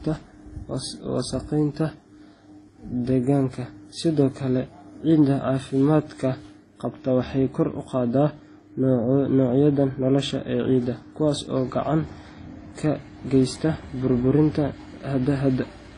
wasakheynta deegaanka. Sidoo kale, ciidda caafimaad qabta waxay kor u qaadaa noocyada noolaha ee ciidda, kuwaas oo gacan ka geysta burburinta